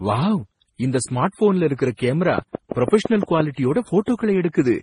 Wow! இந்த ஸ்மார்ட்ஃபோன்ல இருக்கற கேமரா புரொஃபஷனல் குவாலிட்டியோட போட்டோக்களை எடுக்குது.